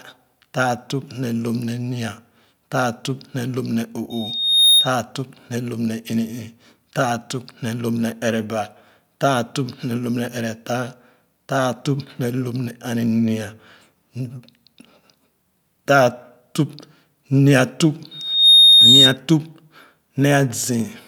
taa tup ne w̃p ne taa, taatup ne w̃p ne ne nua, taatup ne w̃p ne o'oo, taatup ne w̃p ne ini-ii taa tup ne w̃p ne ereba, taatup ne w̃p ne eretaa, taa tup ne, w̃p ne ani-nua, taa tup, nia tup, nua wp ne azii,